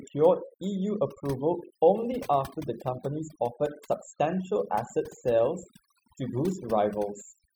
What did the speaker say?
secured E U approval only after the companies offered substantial asset sales to boost rivals